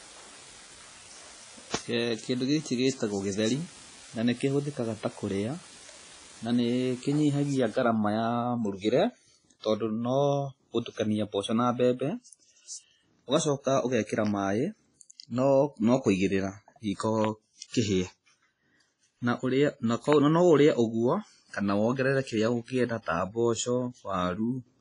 Kindũ gĩkĩ gĩtagwo gĩtheri na nĩ kĩhũthĩkaga ta kũrĩa na nĩ kĩnyihagia ngarama ya mũrugĩre tondũ no gũtukania mboco na mbembe ũgacoka ũgekĩra maĩ no kũigĩrĩra riko kĩhĩe. Na no ũrĩe ũguo kana wongerere kĩrĩa ũngĩenda ta mboco waru